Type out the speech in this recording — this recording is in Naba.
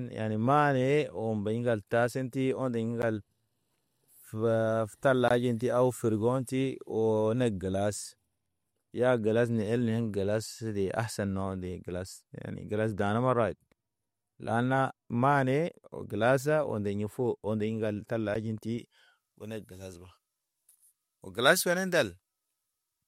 yani mane o mbeɲi ŋgal ta, ta sinti ɔndiŋ ŋgal. tala anti aw frigo ɔnti ti oo ne glas, ya glas ne el glas de as no de glas. Yani glas dana marwayd, lana mane oo glasa ɔndiŋ fo, ɔndiŋ ŋgal tala jinti. Ɓonek glas ɓa oo glas fene ndal.